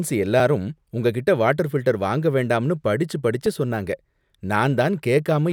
எல்லாரும் உங்ககிட்ட water filter வாங்க வேண்டாம்னு படிச்சு படிச்சு சொன்னாங்க, நான் தான் கேக்காம